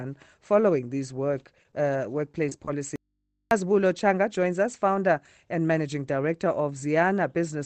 following these work uh, workplace policies. Nomazibulo Tshanga joins us, founder and managing director of Ziyana Business